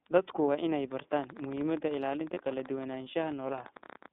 Dadku waa inay bartaan muhiimadda ilaalinta kala duwanaanshaha noolaha.